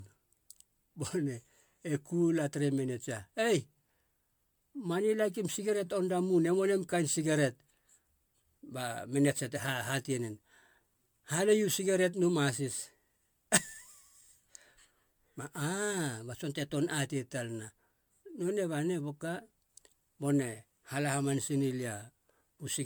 ba nonei e ku la tere menetsia. Ei, man yi laikim sigeret on da mun, em wanem kain sigeret? Ba menetsia te ha- hatei nen, halei u sigeret nu masis. Aaaa, ba tson te ton atei talana, nonei banei boka, bon nei hala hamase nelia u